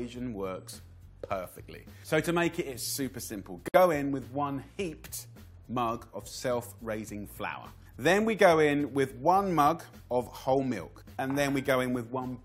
works perfectly. So to make it, it's super simple. Go in with one heaped mug of self-raising flour. Then we go in with one mug of whole milk. And then we go in with one